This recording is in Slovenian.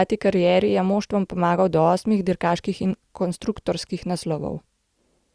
karieri je moštvom pomagal do osmih dirkaških in konstruktorskih naslovov.